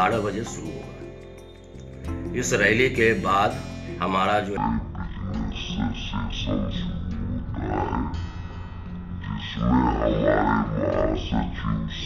बारह बजे शुरू होगा इस रैली के बाद हमारा जो है बिजनेस सेशन शुरू होता है जिसमें हमारे महासचिव